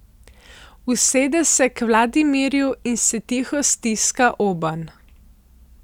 Usede se k Vladimirju in se tiho stiska obenj.